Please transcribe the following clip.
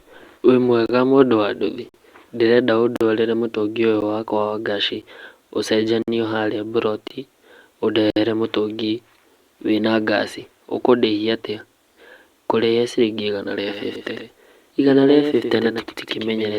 Wĩ mwega mũndũ wa nduthi ndĩrenda ũndwarĩre mũtũngi ũyũ wakwa wa ngaci ũcenjanio haria mburoti ũndehere mũtũngi wĩna ngaci, ũkũndĩhia atia? Ngũkũrĩhia ciringi igana rĩa fifty, igana rĩa fifty na tũtimenyerete